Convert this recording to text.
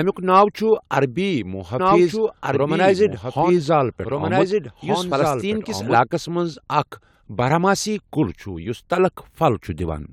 اَمیُک ناو چھ عربی محٲفظ رومنایزڈ ہان زال پیٹھٕ آمُت یُس فلسطین کِس علاقس مَنٛز اَکھ بارہماسی کل چھ یُس تلخ پھل چھُ دوان